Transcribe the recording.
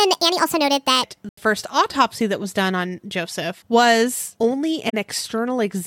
then Annie also noted that the first autopsy that was done on Joseph was only an external